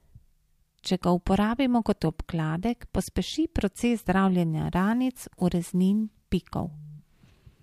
Če ga uporabimo kot obkladek, pospeši proces zdravljenja ranic, ureznin, pikov.